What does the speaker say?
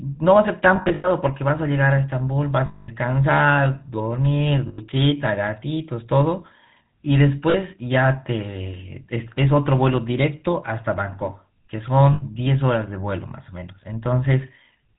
no va a ser tan pesado porque vas a llegar a Estambul, vas descansar, dormir, duchita, gatitos, todo. Y después ya te... Es, es otro vuelo directo hasta Bangkok, que son 10 horas de vuelo más o menos. Entonces...